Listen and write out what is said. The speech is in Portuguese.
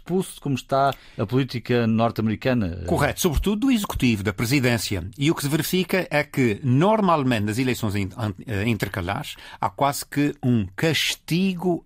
pulso de como está a política norte-americana. Correto, sobretudo do executivo, da presidência. E o que se verifica é que, normalmente, nas eleições eh, intercalares, há quase que um castigo